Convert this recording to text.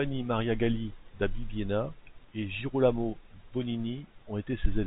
Maria Galli da Bibiena et Girolamo Bonini ont été ses